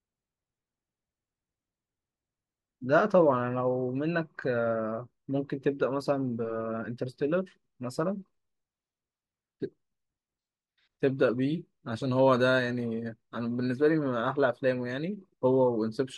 لا طبعا لو منك آه، ممكن تبدأ مثلا بانترستيلر مثلا تبدأ بيه عشان هو ده يعني أنا بالنسبة لي من أحلى أفلامه يعني هو وإنسبشن